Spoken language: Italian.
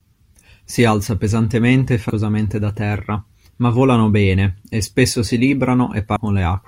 Si alza pesantemente e faticosamente da terra, ma volano bene, e spesso si librano e parlano con le aquile.